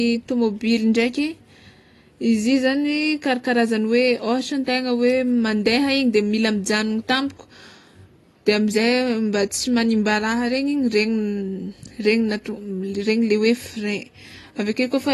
tômôbiligny ndraiky, izy io zany karakarazany hoe ôhatra antegna hoe mandeha igny de mila mijanono tampoka de amizay mba tsy magnimba raha regny igny regny regny nat- regny le hoe frein, aveke koa fa